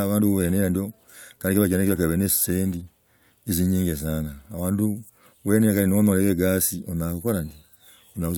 abands bene ila ndyo kali kibula kirene bali ni tzisand tzinying sana, abandu hwene ila mba kandi honyolanyi egasi onyala kugola ndi